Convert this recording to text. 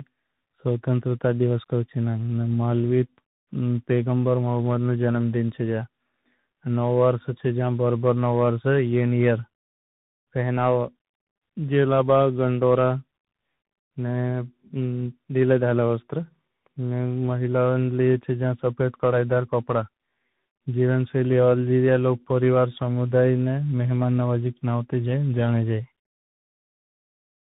सवतंत्रता दिवसकवचिना मालवीत पेगंबर महमर न जनम दिन। छे जहां नौ वर्स छे जहां बरबर नौ वर्स येन यर। जिलाबा गंडोरा दिले धला वस्त्र लिये छे जहां। सपेद कड़ाइदार कपड़ा जीवन सेलिया अलजीरिय लोग पोरिवार। समुदाई न मेहमान न वाजिक नावते जे जाने जे।